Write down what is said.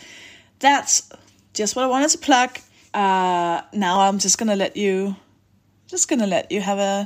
That's just what I wanted to plug. Uh, now I'm just gonna let you, just gonna let you have a,